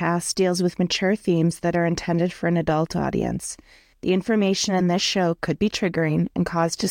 deals with mature themes that are intended for an adult audience. The information in this show could be triggering and cause